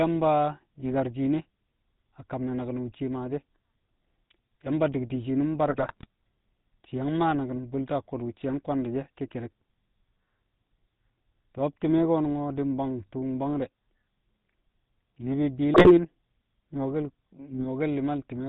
Yamba yi̱kar shiine a kam ne̱ naki̱n wu̱ shii maashi̱. Yamba di̱kti̱ shiinum barka shii yang maa naki̱n bu̱lta ko̱du̱ shii yang kwangdi̱ e̱ ke̱kke̱de̱k. To̱b ti̱me̱ ko̱nu̱ngo̱ di̱ mbwang tu̱u̱ mbwang de̱. Ni̱bi̱ bi̱i̱le̱yi̱n nyu̱wo̱ke̱l- nyu̱wo̱ke̱l li̱mal ti̱me̱